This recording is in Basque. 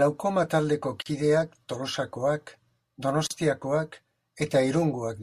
Glaukoma taldeko kideak Tolosakoak, Donostiakoak eta Irungoak